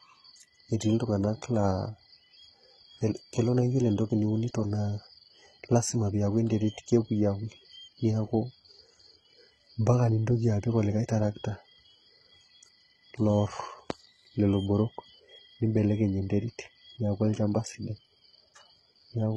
etii iltungank laa kelo naa iyiolo entoki, niunito naa lasima pee eyaki enteri kepuyiapui. neeku mpak nintoki apik olikae tarakita. loor lelo borok. nibelekeny enterit, neeku olchampa sidai. neku